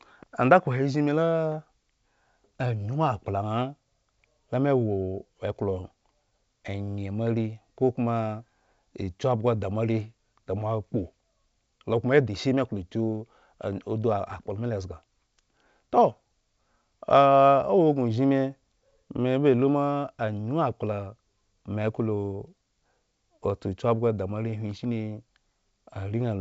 andakh po he zhin me la anyuŋ akpla ŋha la me wo ekelo e enye moare kokoma ekyuabhgo da moare da moakpo la koma edashi me klo kyua- udu akplo milozga toh a wo gŋo zhiŋ me, me ba lu ma anyuŋ akpla me klo wato kyuabhgo da moarrehwin shine areyan